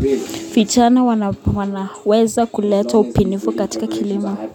Vijana wanaweza kuleta ubunifu katika kilimo.